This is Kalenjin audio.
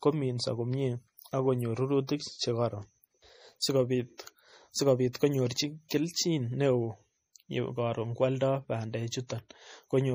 kominso komie ak konyor rurutik chegoron sikopit konyor kelchin neoo koron kwoldo bande chuton konyor